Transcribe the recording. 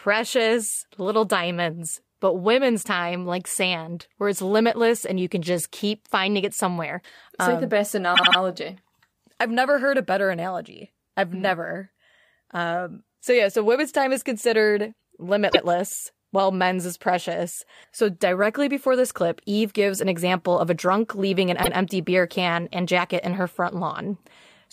precious little diamonds, but women's time like sand, where it's limitless and you can just keep finding it somewhere. It's um, like the um, best analogy. I've never heard a better analogy. I've mm-hmm. never. Um, so yeah, so women's time is considered limitless well, men's is precious. So directly before this clip, Eve gives an example of a drunk leaving an empty beer can and jacket in her front lawn.